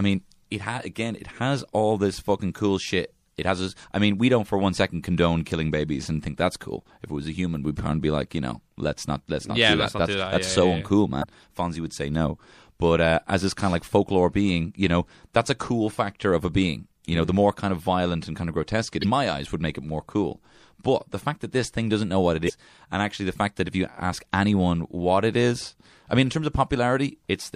mean, it has. again. It has all this fucking cool shit. It has. This, I mean, we don't for one second condone killing babies and think that's cool. If it was a human, we'd probably be like, you know, let's not, let's not, yeah, do, let's that. Not do, that. That's, yeah, so yeah, uncool, man. Fonzie would say no. But uh, as this kind of like folklore being, you know, that's a cool factor of a being. You know, the mm. more kind of violent and kind of grotesque it my eyes would make it more cool. But the fact that this thing doesn't know what it is, and actually the fact that if you ask anyone what it is, I mean, in terms of popularity, it's